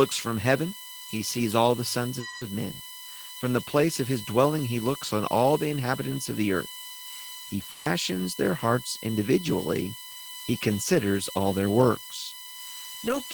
looks from heaven, he sees all the sons of men. From the place of his dwelling, he looks on all the inhabitants of the earth. He fashions their hearts individually he considers all their works. No